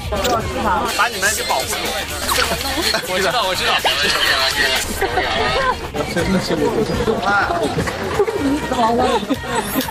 我把你们给保护住。我知道，我知道。哈哈哈哈